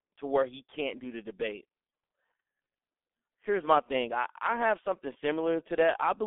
to where he can't do the debate. Here's my thing. I, I have something similar to that. I